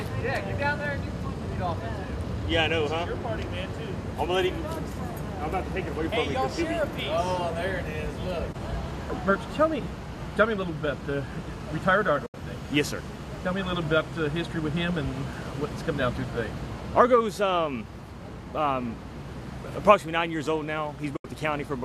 Hey, yeah, get down there and get food to eat Yeah, I know, huh? It's your party, man, too. I'm going I'm about to take it away from hey, me. Y'all share a piece. Oh, there it is. Look. Birch, tell me, tell me a little bit. the retired Argo today. Yes, sir. Tell me a little bit the history with him and what it's come down to today. Argo's um, um, approximately nine years old now. He's been with the county for